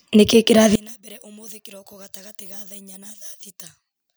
nĩ kĩĩ kĩrathiĩ na mbere ũmũthĩ kĩroko gatagatĩ ga thaa inya na thaa thita